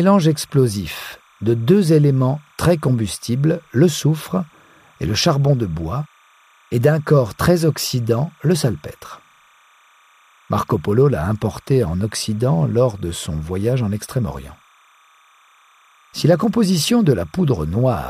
mélange explosif de deux éléments très combustibles, le soufre et le charbon de bois, et d'un corps très oxydant, le salpêtre. Marco Polo l'a importé en Occident lors de son voyage en Extrême-Orient. Si la composition de la poudre noire